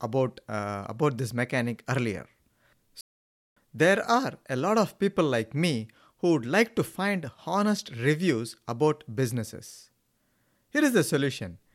about uh, about this mechanic earlier. there are a lot of people like me who would like to find honest reviews about businesses. Here is the solution.